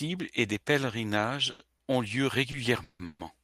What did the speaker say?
et des pèlerinages ont lieu régulièrement.